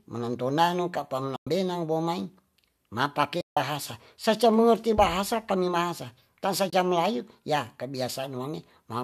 manem tondano kapa menangf benang bo mai ma pake bahasa sa ca mengerti bahasa kami mahasa ta sa cam lair ya kabiasaan wange ma